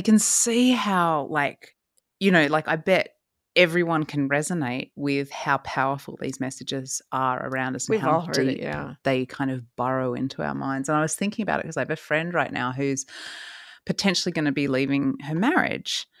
can see how, like, you know, like I bet everyone can resonate with how powerful these messages are around us and We've how deep it, yeah. they kind of burrow into our minds. And I was thinking about it because I have a friend right now who's potentially going to be leaving her marriage.